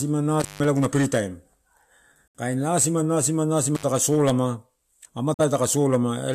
ela aguna freetime. Kai nasima, nasima, nasima taka solama amatai taka solama,